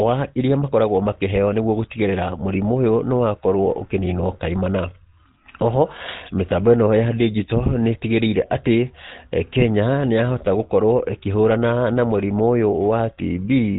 iria makoragwo makĩheyo nĩguo gũtigĩrĩra mũrimũ ũyũ nĩ wakorwo ũkĩninwo kaimana, oho mĩtambo ĩno ya ndigito nĩ ĩtigĩrĩire atĩ Kenya nĩyahota gũkorwo ĩkĩhũirana na mũrimũ ũyũ wa TB,